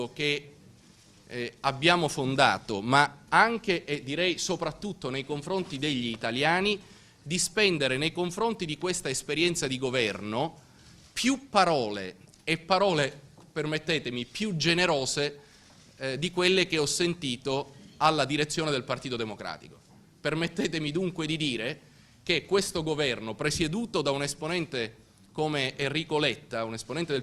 che eh, abbiamo fondato, ma anche e direi soprattutto nei confronti degli italiani, di spendere nei confronti di questa esperienza di governo più parole e parole, permettetemi, più generose eh, di quelle che ho sentito alla direzione del Partito Democratico. Permettetemi dunque di dire che questo governo, presieduto da un esponente come Enrico Letta, un esponente del